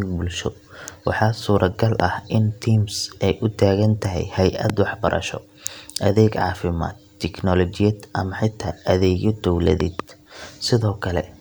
bulsho. Waxaa suuragal ah in TIMS ay u taagan tahay hay’ad waxbarasho, adeeg caafimaad, tiknoolajiyad ama xitaa adeegyo dawladeed. Sidoo kale,